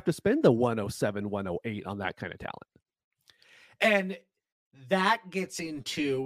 to spend the 107, 108 on that kind of talent. And that gets into,